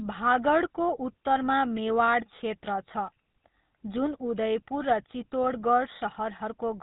भागडको उत्तरमा मेवाड क्षेत्र छ, जुन उदयपुर र चितोडगढ सहरहरूको